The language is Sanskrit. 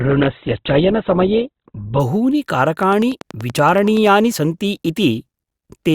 ऋणस्य चयनसमये बहूनि कारकाणि विचारणीयानि सन्ति इति ते